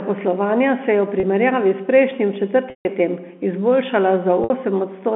zaposlovanja se je v primerjavi s prejšnjim četrtletjem izboljšala za osem odstotnih